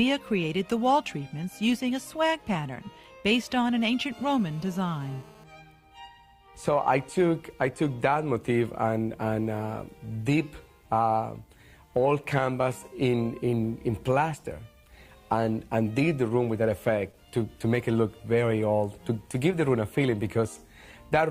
Villa created the wall treatments using a swag pattern based on an ancient Roman design. So I took, I took that motif and, and uh, deep uh, all canvas in, in, in plaster and, and did the room with that effect to, to make it look very old, to, to give the room a feeling because that